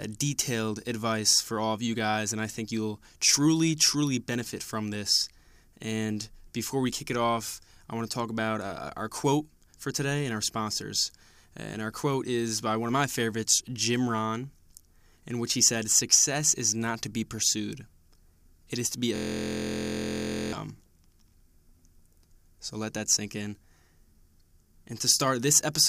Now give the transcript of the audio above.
detailed advice for all of you guys. And I think you'll truly, truly benefit from this. And before we kick it off, I want to talk about uh, our quote for today and our sponsors. And our quote is by one of my favorites, Jim Rohn, in which he said, Success is not to be pursued it is to be become. So let that sink in. And to start, this episode